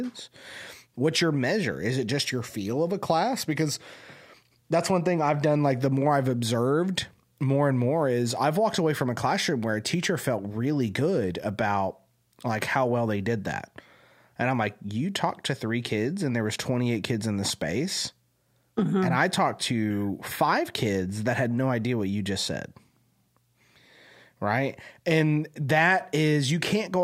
kids? What's your measure? Is it just your feel of a class? Because that's one thing I've done. Like, the more I've observed more and more is I've walked away from a classroom where a teacher felt really good about like how well they did that. And I'm like, you talked to three kids and there was 28 kids in the space. Mm-hmm. And I talked to five kids that had no idea what you just said. Right. And that is, you can't go